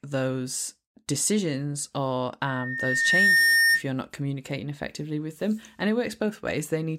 those decisions or um, those changes if you're not communicating effectively with them. And it works both ways. They need